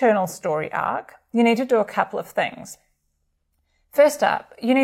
story arc, you need to do a couple of things. First up, you need